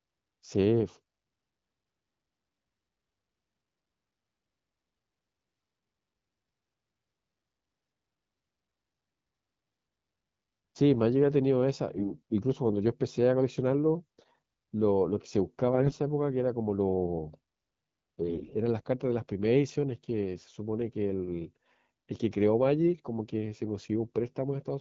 Sí, f- sí, Magic ha tenido esa. y- Incluso cuando yo empecé a coleccionarlo, lo, lo que se buscaba en esa época, que era como lo... eh, eran las cartas de las primeras ediciones que se supone que el, el que creó Magic como que se consiguió un préstamo en Estados